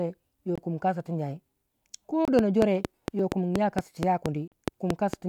kumi kasi tu jyai ko dona jore ya kumi jya kas ti yakuni nkasi tu